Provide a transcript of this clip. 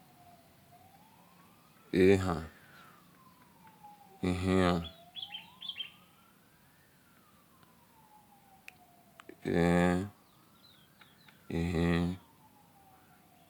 ehan ihen nor, elen-len, ihino